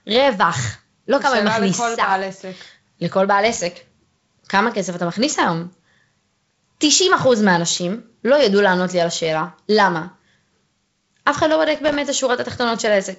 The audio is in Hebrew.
רווח, לא כמה היא מכניסה. לכל בעל עסק. לכל בעל עסק. כמה כסף אתה מכניס היום? 90% מהאנשים לא ידעו לענות לי על השאלה. למה? אף אחד לא בודק באמת את השורות התחתונות של העסק.